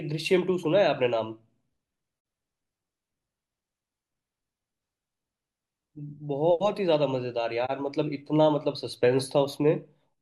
Drishyam to सुना है आपने नाम बहुत ही ज्यादा मजेदार यार मतलब इतना मतलब सस्पेंस था उसमें